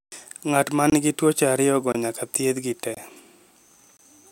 Ng'at ma nigi tuwoche ariyo go nyaka thiedhgi tee.